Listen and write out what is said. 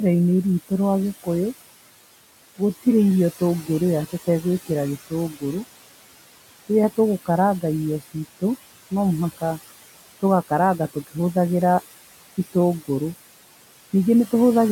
-inĩ rwitũ rwa gĩkũyũ, gũtirĩ irio tũngĩrĩa tũtegwĩkĩra gĩtũngũrũ, rĩrĩa tũgũkaranga irio citũ, no mũhaka tũgakaranga tũkĩhũthagĩra itũngũrũ, ningĩ nĩ tũhũthĩraga